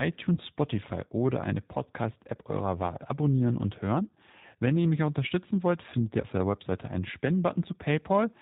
iTunes, Spotify oder eine Podcast-App eurer Wahl abonnieren und hören. Wenn ihr mich auch unterstützen wollt, findet ihr auf der Webseite einen Spendenbutton zu PayPal.